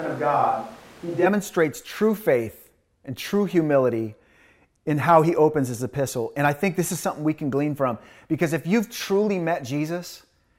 of God, he demonstrates true faith and true humility in how he opens his epistle. And I think this is something we can glean from because if you've truly met Jesus,